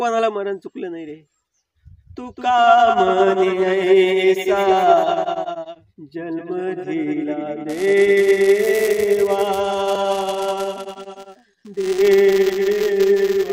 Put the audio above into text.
कोणाला मरण चुकलं नाही रे तुका ऐसा जन्म दिला देवा देवा